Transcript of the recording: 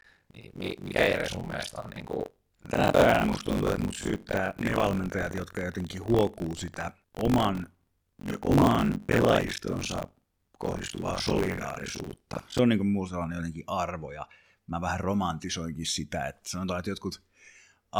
Niin mikä Jere sun mielestä on niin kuin... no, Tänä päivänä musta tuntuu, että mut sytyttää ne valmentajat, jotka jotenkin huokuu sitä oman, jo omaan pelaajistonsa kohdistuvaa solidaarisuutta. Se on niin kuin sellainen jotenkin arvo ja mä vähän romantisoinkin sitä, että sanotaan, että jotkut